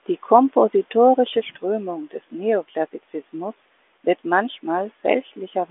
Die kompositorische Strömung des Neoklassizismus wird manchmal fälschlicherweise